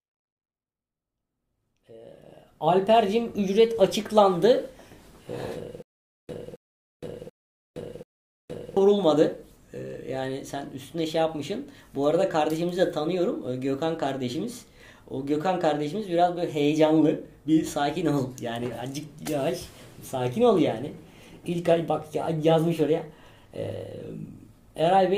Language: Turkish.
Ee, Alper'cim ücret açıklandı. Ee, sorulmadı. Ee, yani sen üstüne şey yapmışsın. Bu arada kardeşimizi de tanıyorum. Ee, Gökhan kardeşimiz. O Gökhan kardeşimiz biraz böyle heyecanlı. Bir sakin ol. Yani acık yavaş. Sakin ol yani. İlk ay bak yazmış oraya. Ee, Eray